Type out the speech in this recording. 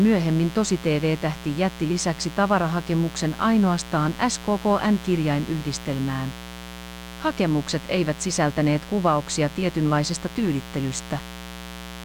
myöhemmin Tosi TV-tähti jätti lisäksi tavarahakemuksen ainoastaan SKKN-kirjainyhdistelmään. Hakemukset eivät sisältäneet kuvauksia tietynlaisesta tyylittelystä.